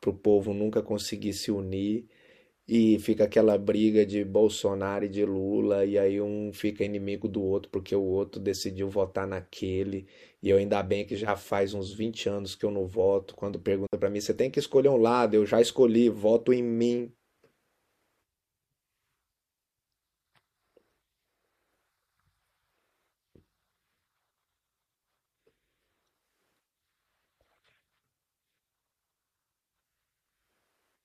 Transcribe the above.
para o povo nunca conseguir se unir, e fica aquela briga de Bolsonaro e de Lula, e aí um fica inimigo do outro porque o outro decidiu votar naquele. E eu ainda bem que já faz uns 20 anos que eu não voto. Quando pergunta para mim, você tem que escolher um lado, eu já escolhi, voto em mim.